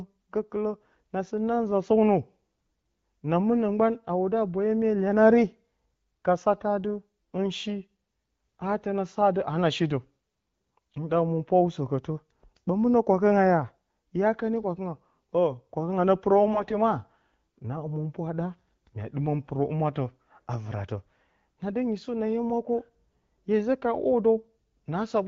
gəkɨlə na sɨ naa nzaa səwnə, naa mɨnə gban, a wudə a boyo mye iyanari, ka satə, adɨ, hɨ, shi a haa təna saa adɨ hana shi də. Hɨn ɗaa həmɨnpwa usəkətə, kɓə mɨnə kwakɨ ngga yaa, ya kəni kwakɨ ngga kwakɨ ngga nə pɨrə humwati man na həmɨnpwa a ɗaa mya ɗɨməm pɨrə humwatə, a vɨrə, na dɨ nyisu na yo mwa kwo, hye zaki haa hwodəw. na saɓwa